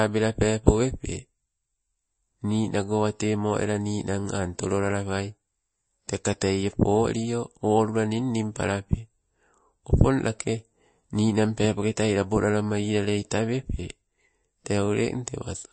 akablea pepo wepee ninago wate mo ela ninang aang tolalawai teka teie polio. Olula ninnin palape opon lakee, ninan pepoketai lapolalama italei tawepe. Tee oleng tewato,